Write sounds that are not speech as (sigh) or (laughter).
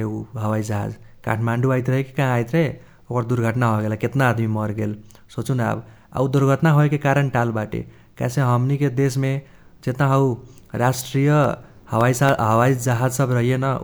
उ हावाईजाहाज। काठमान्डु आइत रहे कि काहा आइत रहे ओकर दुर्घटना होगेल आ केतना आदमनी मर्गेल सोचू न आब । आ उ दुर्घटना होएके कारण टाल बाटे। काहेसे हमनीके देशमे जेतना हौ र्राष्ट्रिय (unintelligible) हावाईजाहाज सब रहैये न